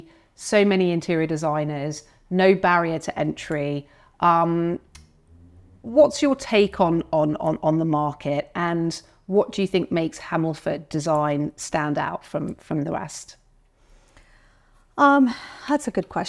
so many interior designers. No barrier to entry. Um, what's your take on, on on on the market and what do you think makes Hamilford Design stand out from from the rest? Um, that's a good